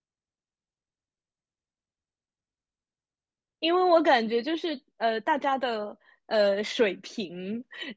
因为我感觉就是呃，大家的呃水平